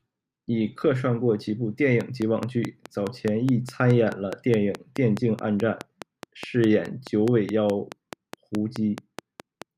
已客串过几部电影及网剧，早前亦参演了电影《电竞暗战》，饰演九尾妖狐姬。